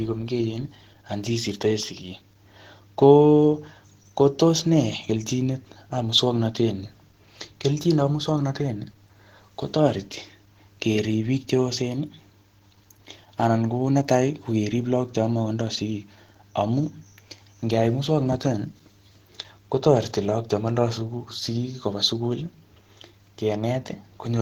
komengechen, anan che kisirtoe sigik. Ko kotos nee keljinetap muswaganatet ni. Keljionoik ap muswagnatet ni, kotereti kerip biik cheosen, anan kou netai, ko kerip lagok chamakotindoi sigik. Amu ngeyai muswagnatet ni, kotoreti lagok cho matindoi sigik, koba sukul. Kenet, konyor